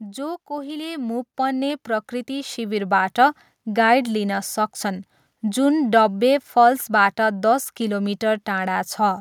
जो कोहीले मुप्पने प्रकृति शिविरबाट गाइड लिन सक्छन् जुन डब्बे फल्सबाट दस किलोमिटर टाढा छ।